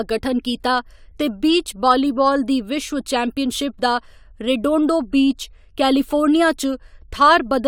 गठन कीता ते बीच वालीबाल दी विश्व चैम्पियनशिप दा रेडोंडो बीच, कैलिफोर्निया च थाह्‌र